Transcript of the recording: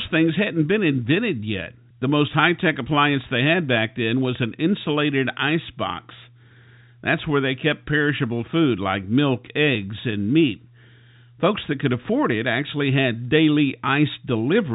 things hadn't been invented yet. The most high tech appliance they had back then was an insulated ice box. That's where they kept perishable food like milk, eggs, and meat. Folks that could afford it actually had daily ice delivery.